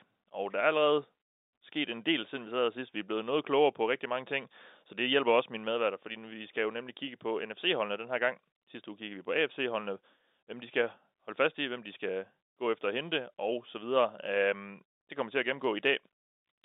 og der er allerede sket en del, siden vi sad her sidst. Vi er blevet noget klogere på rigtig mange ting, så det hjælper også mine medværter, fordi vi skal jo nemlig kigge på NFC-holdene den her gang. Sidste uge kiggede vi på AFC-holdene, hvem de skal holde fast i, hvem de skal gå efter at hente, og så videre. Øhm, det kommer vi til at gennemgå i dag.